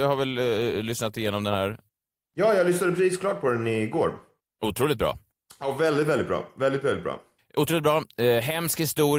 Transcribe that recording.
har väl eh, lyssnat igenom den här? Ja, jag lyssnade precis klart på den igår. Otroligt bra. Ja, väldigt, väldigt bra. Väldigt, väldigt bra. Otroligt bra. Eh, hemsk historia,